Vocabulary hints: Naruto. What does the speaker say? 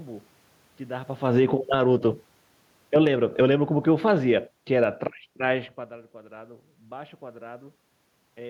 que dava pra fazer com o Naruto. Eu lembro, eu lembro como que eu fazia, que era trás, trás, quadrado, quadrado, baixo, quadrado, eh,